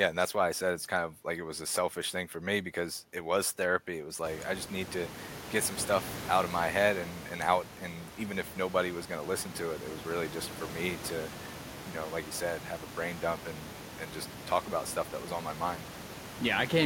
yeah, and that's why I said it's kind of like it was a selfish thing for me because it was therapy. It was like I just need to get some stuff out of my head and and out and even if nobody was going to listen to it, it was really just for me to, you know, like you said, have a brain dump and and just talk about stuff that was on my mind. Yeah, I can't